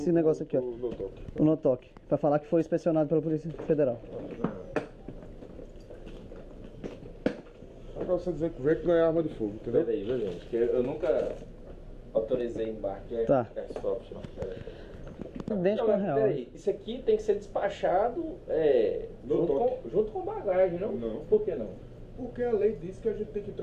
o- negócio aqui, ó. O no-toque. O notoque. Pra falar que foi inspecionado pela Polícia Federal. Só pra você dizer que ver que não é arma de fogo, entendeu? Peraí, viu, Porque eu, nunca autorizei embarque. É tá. É só, não. Peraí real. Né? Peraí, isso aqui tem que ser despachado é, junto, com, junto, com, bagagem, não? Não. Por que não? Porque a lei diz que a gente tem que